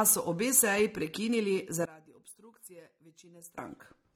so obe seji prekinili zaradi obstrukcije večine strank.